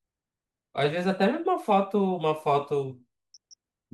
Às vezes até mesmo uma foto, uma foto de